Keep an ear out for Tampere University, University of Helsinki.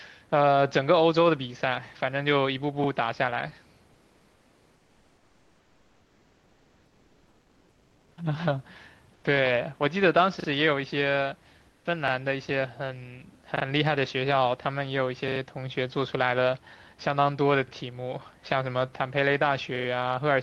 呃整个欧洲的比赛，反正就一步步打下来，对，我记得当时也有一些芬兰的一些很很厉害的学校，他们也有一些同学做出来了相当多的题目，像什么坦佩雷大学啊、赫尔